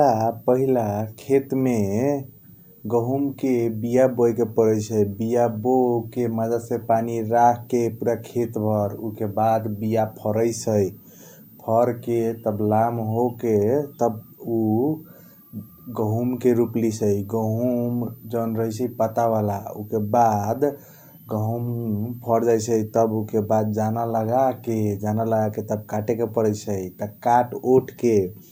पहिला खेतमे गहुमके बिया बोयके परैसै बीया बोओके माजासे पानी राखके पुरा खेत भर ऊके बाद बिया फरैसई फरके तब लाम होके तब ऊ गहुमके रूप लेइसै। गहुम जॉन रहाइसै पाता बाला आ ऊके बाद गहुम फरजाइसै तब उकें बाद जानालगाके जाना लगाके तह काटेके परैसई। तह काटओटके